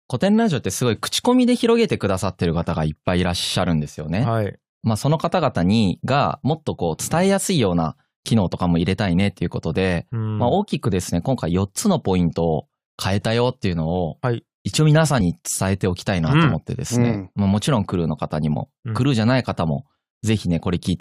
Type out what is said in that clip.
古典ラジオってすごい口コミで広げてくださってる方がいっぱいいらっしゃるんですよね。はい。まあその方々に、が、もっとこう伝えやすいような機能とかも入れたいねっていうことで、まあ大きくですね、今回4つのポイントを変えたよっていうのを、一応皆さに伝えておきたいなと思ってですね、うん、もちろんクルーの方にも、クルーじゃない方もぜひね、これ聞い